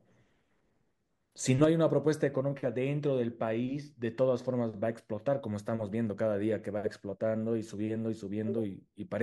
si no hay una propuesta económica dentro del país, de todas formas va a explotar, como estamos viendo cada día que va explotando y subiendo y subiendo y, y parece